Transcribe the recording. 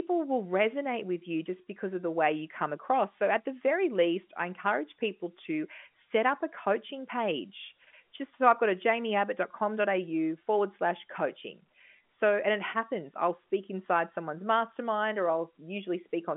People will resonate with you just because of the way you come across. So, at the very least, I encourage people to set up a coaching page. Just so I've got a jaimieabbott.com.au forward slash coaching. So, and it happens. I'll speak inside someone's mastermind, or I'll usually speak on